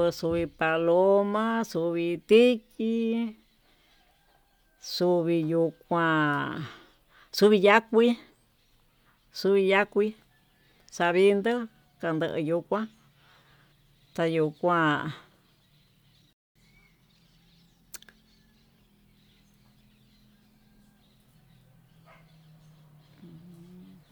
xuvii paloma, xuvii tiki, xuvii yuu kuan, xuvii ya'a kuii, xuvii ya'a kuii xavindo kayuu yukuá xayukuan